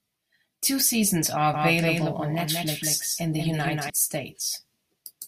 Two seasons are available on Netflix in the United States.